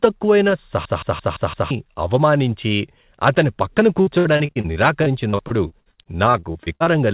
తక్కువైన సహ అవమానించి, అతని పక్కన కూర్చోవడానికి నిరాకరించిన్నప్పుడు నాకు వికారం